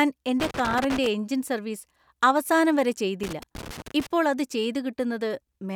എന്‍റെ കാറിന്‍റെ engine‍ service അവസാനം വരെ ചെയ്തില്ല, ഇപ്പോൾ അത് ചെയ്തുകിട്ടുന്നത്